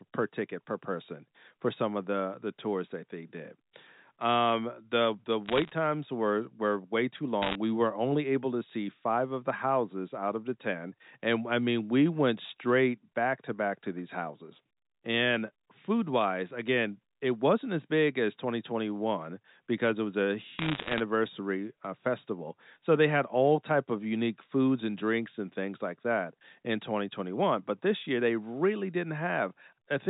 per ticket per person for some of the the tours that they did um, the the wait times were were way too long. We were only able to see five of the houses out of the ten, and I mean we went straight back to back to these houses. And food wise, again, it wasn't as big as 2021 because it was a huge anniversary uh, festival so they had all type of unique foods and drinks and things like that in 2021 but this year they really didn't have i think